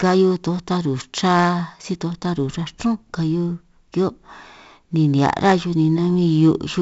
kahiu toj taru chra si toj taru rachrúnj kahiu kihio', ni nihia' rá xuj ni nahuin hiu'